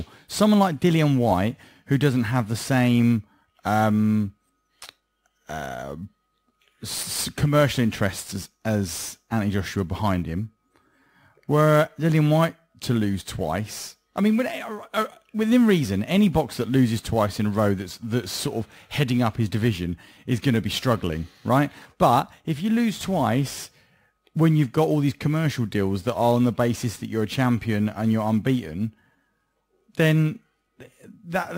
someone like Dillian Whyte who doesn't have the same um, uh, s- commercial interests as, as Anthony Joshua behind him. Were Dillian Whyte to lose twice, I mean, uh, uh, within reason, any box that loses twice in a row that's that's sort of heading up his division is going to be struggling, right? But if you lose twice when you've got all these commercial deals that are on the basis that you're a champion and you're unbeaten, then that